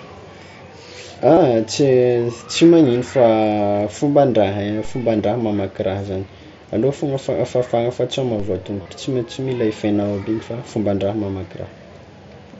Ah tsy tsy magnino fa fomban-draha fomban-draha mamaky raha zany, alôfogna ala fafagna sao mahavoa tongotro, tsy tsy mila efainao aby izy igny fa fomban-draha mamaky raha.